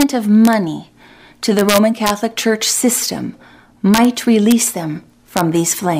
of money to the Roman Catholic Church system might release them from these